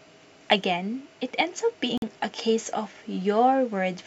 again IT ends up being A case of your word